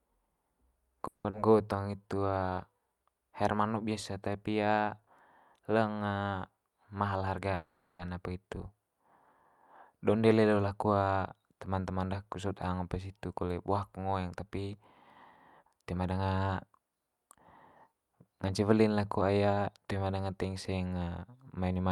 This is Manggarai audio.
nggo tong hitu haer manuk biasa tapi leng mahal harga'n apa hitu. Donde lelo laku teman teman daku sot hang apa situ kole bo aku ngoeng tapi toe ma danga ngance weli'n laku ai toe ma danga teing seng mai one mai